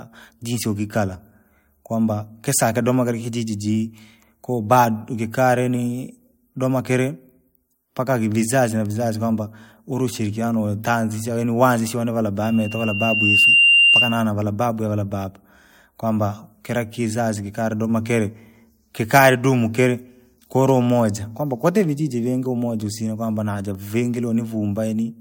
jinsi ukikala, kwamba kasakire doma kila kijiji jii, koo bod- kikae yaanii, doma kiri, mpaka vizazi na vizazi kwamba, ure ushirikiano wataanzisha yaani waanzisha navala baamitu vala babumisu. Mpaka nana vala babu yavala babu, kwamba kira kizazi kikari doma kiii, kikare dumu kii, kwa ure umoja, kwamba kwatii vijiji vingi umoja usina kwamba najasingi liwanaishu vumba yani.